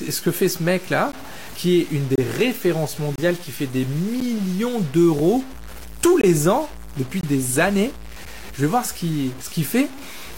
ce que fait ce mec-là, qui est une des références mondiales, qui fait des millions d'euros tous les ans, depuis des années. Je vais voir ce qu'il ce qui fait,